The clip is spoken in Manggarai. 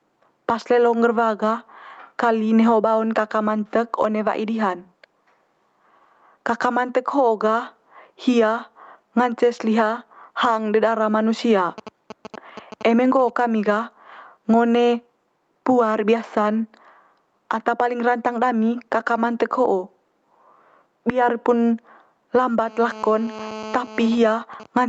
Pas lelo ngger wa gah, kali neho bao'n kaka mantek one wa'i diha'n. Kaka mantek ho'o gah hia ngance's liha hang de dara manusia. Eme nggo'o kami gah ngo one puar biasa'n ata paling rantang dami kaka mantek ho'o. Biar pun lambat lako'n tapi hia ngance's